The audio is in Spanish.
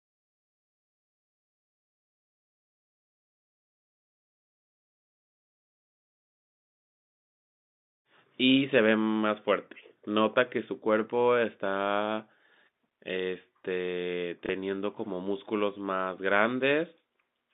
y se ve más fuerte. Nota que su cuerpo está, este, teniendo como músculos más grandes